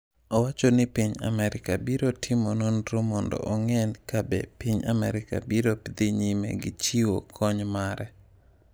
Owacho ni piny Amerka biro timo nonro mondo ong’e ka be piny Amerka biro dhi nyime gi chiwo kony mare.